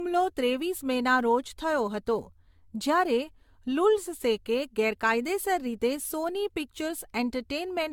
હુમલો ત્રેવીસ મેના રોજ થયો હતો, જ્યારે લુલ્ઝસેકે ગેરકાયદેસર રીતે સોની પિક્ચર્સ એન્ટરટેઈનમેન્ટના